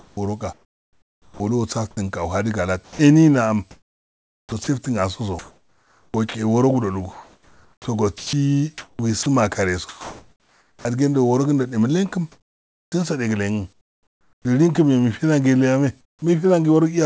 woro ga wolu wosafti aq ohali galati eni no amdo seftin ango so goshe woro gudodu toosi wisi makariye soda adigendo worokimdo mifidan do lame mifedan gi woro